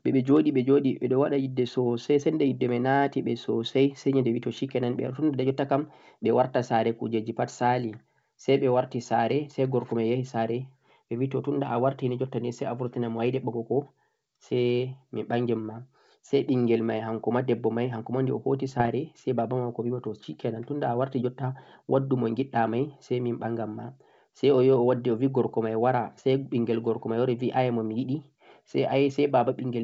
ɓe joɗi ɓe joɗi ɓe ɗo waɗa yidde soosay sannda yidde may naati ɓe soosay, say nyannde may ɓe bi to 'shikenan' tunda jotta kam ɓe warta saare kuujeeeji pat sali, say ɓe warti saare, say gorko may yahi saare, say ɓe bi tunda a warti ni say burti ra mo a yiɗi ɓangugo mi ɓangina ma, say ɓinngel may hanko ma debbo may hanko ma de o hoti saare say baaba maako bi mo to 'shikenan' tunda a warti jotta waddi mo giɗɗa may say min ɓangammaa, say o yahi o waddi o bi gorko may wara say ɓinngel gorko may bi aya mo mi yiɗi say baaba ɓinngel